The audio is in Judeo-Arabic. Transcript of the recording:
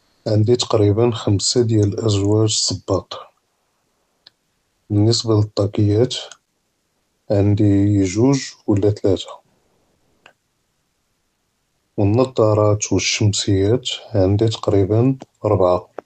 עַנְדִי תַקרִיבַּא חַמְסָה דִיַאל לְאַזְוַאג סְבַּאט, בִּנְסְבַּה לְטַאקִיַאת עַנְדִי גּוּז' וְלָא תְּלָאת, וּלְנַזַּארַאת וּלְשַּׁמְסִיַאת עַנְדִי תַקרִיבַּא רְבַּע.